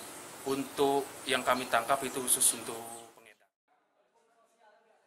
Untuk yang kami tangkap itu khusus untuk pengedar.